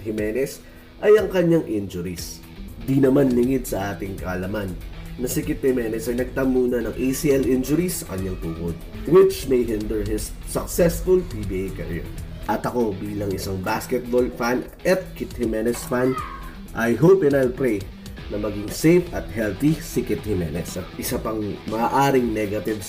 Jimenez ay ang kanyang injuries. Di naman lingid sa ating kalaman na si Kit Jimenez ay nagtamuna ng ACL injuries sa kanyang tungkod which may hinder his successful PBA career. At ako bilang isang basketball fan at Kit Jimenez fan, I hope and I'll pray na maging safe at healthy si Kit Jimenez. Isa pang maaaring negative